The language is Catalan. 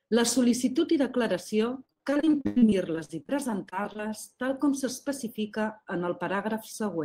La sol·licitud i declaració cal imprimir-les i presentar-les tal com s'especifica en el paràgraf següent.